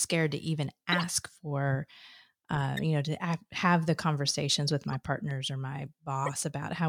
scared to even ask for uh, you know, to have the conversations with my partners or my boss about how